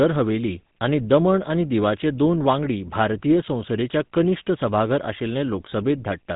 हवेली, आनी दमण आनी दीवाचे दोन वांगडी भारतीय संसदेच्या कनिश्ठ सभाघर आशिल्ले लोकसभेंत धाडटात.